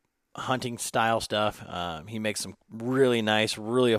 hunting style stuff. Um, he makes some really nice, really